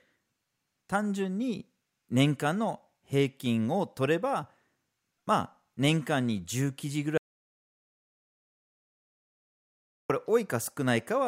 単純に年間の平均を取れば、まあ、年間に10記事ぐられ多いか少ないか